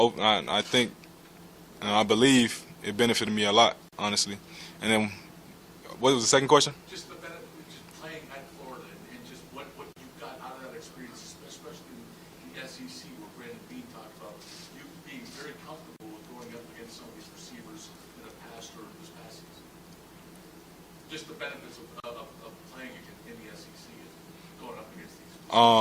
I, I think and I believe it benefited me a lot, honestly. And then what was the second question? Just